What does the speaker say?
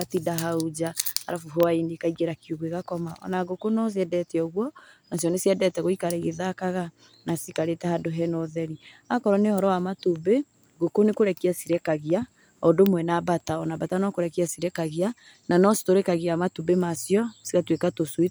ĩgatinda hau nja alabu hwainĩ ĩkaingĩra kiugũ ĩgakoma ona ngũkũ nociendete ũgũo nacio nĩciendete gúũkara igĩthakaga nacikarĩte handũ hena ũtheri. Akorwo nĩ ũhoro wa matumbĩ, ngũkũ nĩ kũrekia cirekagia ũndũmwe na bata ona bata nĩkũrekia cirekagia nanĩcitũrĩkagia matumbĩ macio cigatũĩka tũcui